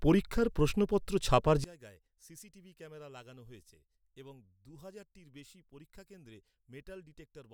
পরীক্ষার প্রশ্নপত্র ছাপার জায়গায় সিসিটিভি ক্যামেরা লাগানো হয়েছে এবং দু’হাজারটির বেশি পরীক্ষাকেন্দ্রে মেটাল ডিটেক্টর